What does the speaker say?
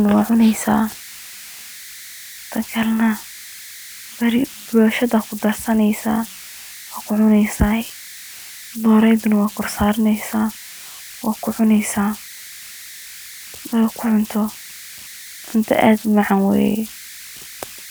wad cuneysaa, tan kale na boshadad kudharsaneysa, wad kucuneysaa dooreydana wad korsaraneysa wa kucuneysa, markad ku cunto, cunta aad u macaan weye